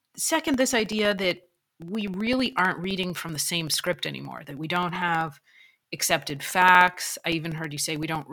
second, this idea that we really aren't reading from the same script anymore, that we don't have accepted facts. I even heard you say we don't